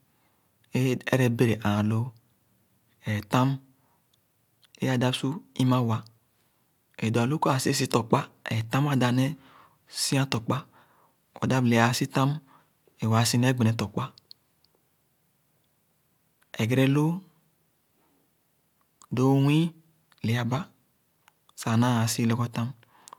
ẽẽ ẽ ẽrẽ bere ããn loo. Ee tam é adãp su i-ma wa. E dõõ alu kɔr a sii si tɔkpa, ẽẽ tam adáp neh su sia tɔkpa, õ dap le aa sitam, ẽ waa si neh gbene tɔkpa. Egereloo, dõõ õ-nwii le-aba sah anãã ãã si lɔgɔ tam,